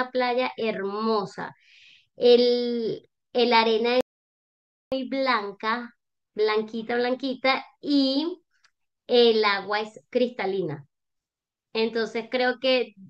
playa hermosa. El, el arena muy blanca, blanquita, blanquita, y el agua es cristalina. Entonces creo que